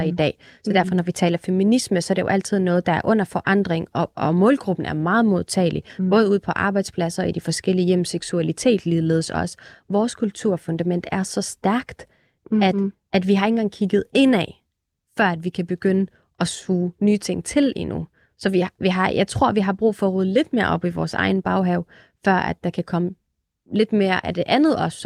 mm. i mhm. dag. Så mm. derfor, når vi taler feminisme, så er det jo altid noget, der er under forandring, og, og målgruppen er meget modtagelig, mm. både ude på arbejdspladser og i de forskellige hjem, seksualitet ligeledes også. Vores kulturfundament er så stærkt, mm. at, mhm. at vi har ikke engang kigget indad, før at vi kan begynde at suge nye ting til endnu. Så vi, vi har, jeg tror, vi har brug for at rydde lidt mere op i vores egen baghave, før at der kan komme lidt mere af det andet også,